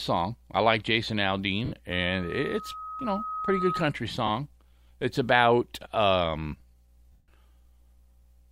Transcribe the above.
song. I like Jason Aldean, and it's you know pretty good country song. It's about um,